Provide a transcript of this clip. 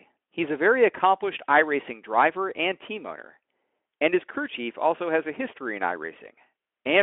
He's a very accomplished iRacing driver and team owner, and his crew chief also has a history in iRacing and